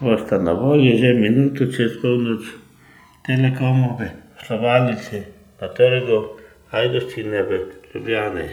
bosta na voljo že minuto čez polnoč v Telekomovi poslovalnici na Trgu Ajdovščina v Ljubljani.